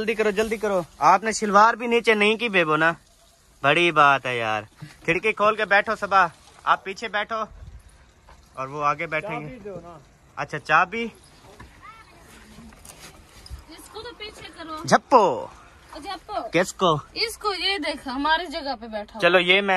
जल्दी करो जल्दी करो आपने सिलवार भी नीचे नहीं की बेबो ना बड़ी बात है यार खिड़की खोल के बैठो सबा आप पीछे बैठो और वो आगे बैठेंगे अच्छा चाबी तो करो झप्पो किसको इसको ये देख हमारे जगह पे बैठा चलो ये मैं